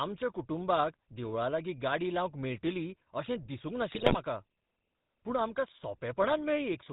आमच्या कुटुंबाक देवळालागीं गाडी लावंक मेळटली अशें दिसूंक नाशिल्लें म्हाका, पूण आमकां सोंपेपणान मेळ्ळी एक सुवात.